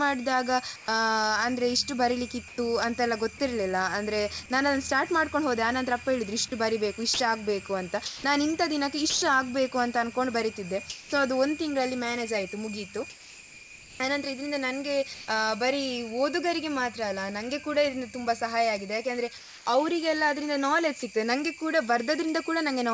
ಮಾಡಿದಾಗ ಅಂದರೆ ಇಷ್ಟು ಬರೀಲಿಕ್ಕಿತ್ತು ಅಂತೆಲ್ಲ ಗೊತ್ತಿರಲಿಲ್ಲ ಅಂದರೆ ನಾನು ಅದನ್ನು ಸ್ಟಾರ್ಟ್ ಮಾಡ್ಕೊಂಡು ಹೋದೆ ಆನಂತರ ಅಪ್ಪ ಹೇಳಿದ್ರು ಇಷ್ಟು ಬರಿಬೇಕು ಇಷ್ಟು ಆಗಬೇಕು ಅಂತ ನಾನು ಇಂಥ ದಿನಕ್ಕೆ ಇಷ್ಟು ಆಗಬೇಕು ಅಂತ ಅಂದ್ಕೊಂಡು ಬರಿತಿದ್ದೆ ಸೊ ಅದು ಒಂದು ತಿಂಗಳಲ್ಲಿ ಮ್ಯಾನೇಜ್ ಆಯಿತು ಮುಗೀತು ಆನಂತರ ಇದರಿಂದ ನನಗೆ ಬರೀ ಓದುಗರಿಗೆ ಮಾತ್ರ ಅಲ್ಲ ನನಗೆ ಕೂಡ ಇದರಿಂದ ತುಂಬ ಸಹಾಯ ಆಗಿದೆ ಯಾಕೆಂದರೆ ಅವರಿಗೆಲ್ಲ ಅದರಿಂದ ನಾಲೆಜ್ ಸಿಗ್ತದೆ ನನಗೆ ಕೂಡ ಬರ್ದದ್ರಿಂದ ಕೂಡ ನನಗೆ